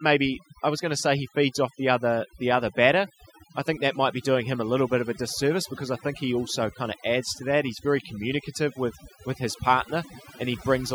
maybe I was going to say he feeds off the other the other batter, I think that might be doing him a little bit of a disservice because I think he also kind of adds to that. He's very communicative with with his partner, and he brings a